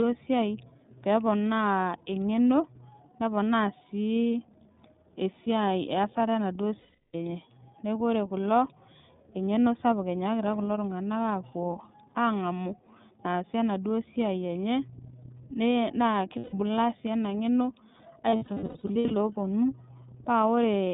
siai. pee eponaa eng'eno. neponaa sii esiai .eyasata enaduo enye. neeku ore kulo engeno sapuk enyaakita kulo tunganak aapuo aangamu naasie enaduoo siai enye. nss kitubulaa sii ena ng'eno. aisum irkulie loopuonu paa ore